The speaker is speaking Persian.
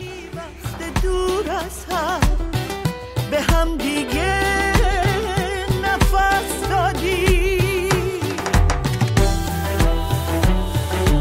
به هم دیگه